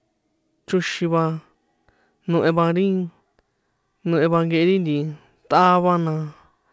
choxin va, nohe va ri nohe va kehe ri tꞌava na,